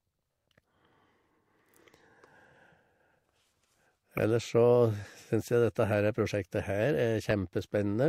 Ellers så syns jeg dette herre prosjektet her er kjempespennende.